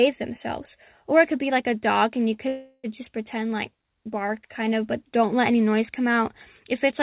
bathe themselves. Or it could be like a dog and you could just pretend like bark kind of, but don't let any noise come out. If it's